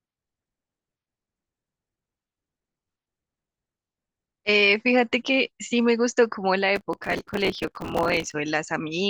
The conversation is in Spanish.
Eh, fíjate que sí me gustó como la época del colegio, como eso, de las amigas